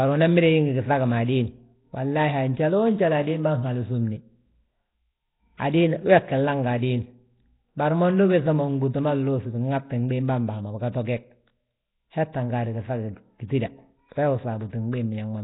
Bari unan mida gí ngi giŧage adiin wolla hi njaloo njali a diimba hal súmni, adiin, wee ggí laŋ nga adiin. Bari mo ndu ubiiŧa mo mbúuta ma, nluusi binŋati gdimba baa ma, biga to geg. Hetan gaadi giŧage, gitida wee wi sabuti gbii biñaŋ ma